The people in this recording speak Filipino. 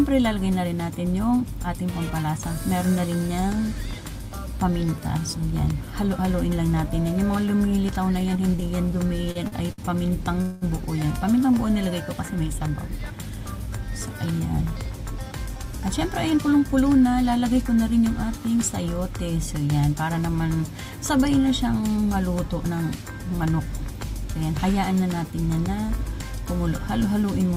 syempre, lalagay na rin natin yung ating pampalasa. Meron na rin niyang paminta. So, Halo-haloin lang natin yan. Yung mga lumilitaw na yan, hindi yan dumi. Yan ay pamintang buo yan. Pamintang buo nilagay ko kasi may sabaw. So, ayan. At syempre, ayan, kulong-kulo na. Lalagay ko na rin yung ating sayote. So, yan. Para naman sabay na siyang maluto ng manok. So, yan. Hayaan na natin yan na kumulo. halo haloin